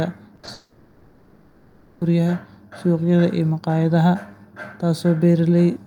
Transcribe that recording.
si guryaha, suuqyada iyo maqaayadaha, taasoo beeraleyda